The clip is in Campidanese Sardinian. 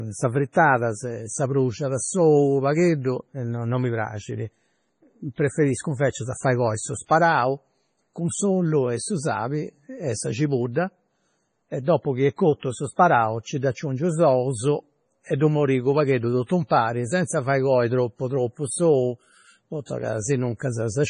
fritada s'abruxiada s'ou u' pagheddu e non non mi praxit, preferiscu invecias fai coi su sparau cu s'ollu e su sali e sa cibudda e dopu chi est cotu su sparau ci dd'aciungiu is ous e ddu morigu u' pagheddu totu impari senza fai coi tropu tropu s'ou poita ca asinuncas